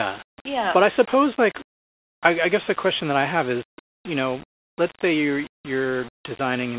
Yeah. But I suppose, like, I, I, guess the question that I have is, you know, let's say you're you're designing and